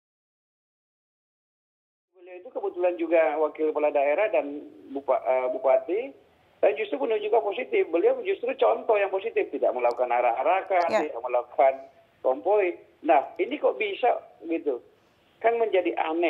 Wali Kota Ternate keempat beliau-beliau itu kebetulan juga wakil kepala daerah dan eh, bupati. dan justru juga positif. Beliau justru contoh yang positif, tidak melakukan arah-arahkan, yeah. tidak melakukan kompoi. Nah, ini kok bisa gitu? Kan menjadi aneh,